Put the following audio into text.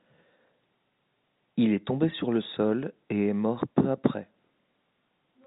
Il est tombé sur le sol et est mort peu après.